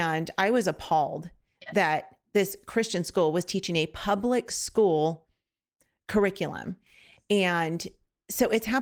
And I was appalled yes. that this Christian school was teaching a public school curriculum. And so it's